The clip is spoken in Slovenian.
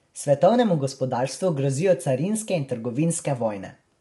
Svetovnemu gospodarstvu grozijo carinske in trgovinske vojne.